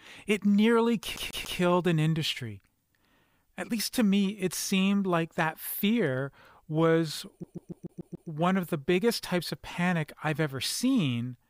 it nearly killed an industry. At least to me, it seemed like that fear was one of the biggest types of panic I've ever seen